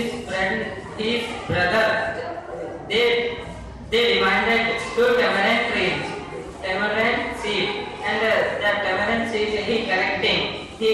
his friend, his brother, they they demanded two tamarind trees, tamarind seed, and uh, the tamarind seed he collecting, he